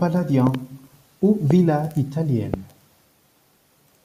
néo-palladien, ou villa italienne.